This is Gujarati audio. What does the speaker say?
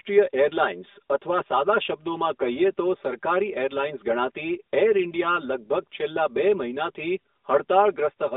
રાષ્ટ્રિય એરલાઇન્સ, અથવા સાદા શબ્દોમાં કહીએ તો સરકારી એરલાઇન્સ ગણાતી, એર ઇન્ડિયા લગભગ છેલ્લા બે મહિનાથી હડતાળગ્રસ્ત